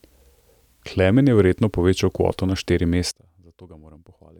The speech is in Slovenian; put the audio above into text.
Klemen je verjetno povečal kvoto na štiri mesta, zato ga moram pohvaliti.